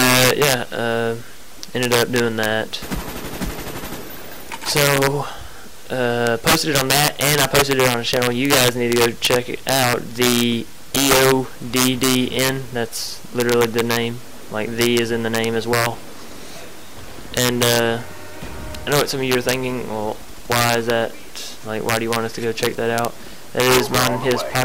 But yeah, uh, ended up doing that. So, uh, posted it on that, and I posted it on the channel. You guys need to go check it out. The EODDN, that's literally the name. Like, the is in the name as well. And, uh, I know what some of you are thinking, well, why is that? Like, why do you want us to go check that out? That is mine and his